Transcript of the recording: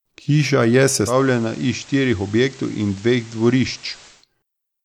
Hiša je sestavljena iz štirih objektov in dveh dvorišč.